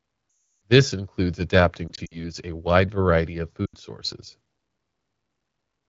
This includes adapting to use a wide variety of food sources.